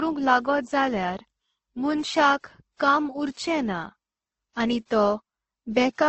कोरुंक लागत जाल्यार। माणसाक काम उरचें ना आनी तो बेकार